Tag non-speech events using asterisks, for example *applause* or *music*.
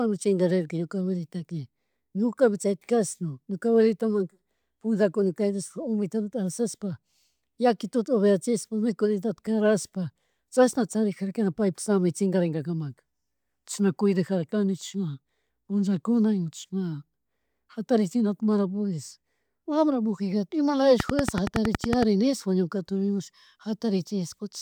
chingarirka ñuka abuelitatka ña ñukapusk chaytik kashna, ñuka abuelitamanta *unintelligible* unitalata alshashpa *hesitation* yakituta uphiachishpa mikunita karashpa *hesitation* chashna charijarkani paypyk smayta chingarinakamaka chishna kuydajarkani chishna punllakuna ima chishna, jatarichini mana pudhis wambra mugigato imalaya fuerza jatarischiari nishpa ñukata rimash *hesitation* jatarichish chushna